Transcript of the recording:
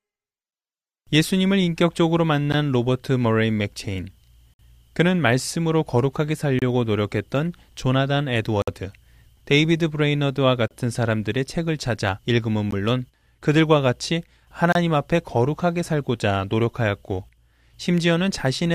예수님을 인격적으로 만난 로버트 머레이 맥체인. 그는 말씀으로 거룩하게 살려고 노력했던 조나단 에드워드, 데이비드 브레이너드와 같은 사람들의 책을 찾아 읽음은 물론 그들과 같이 하나님 앞에 거룩하게 살고자 노력하였고 심지어는 자신의